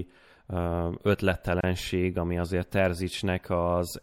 ötlettelenség, ami azért Terzicsnek az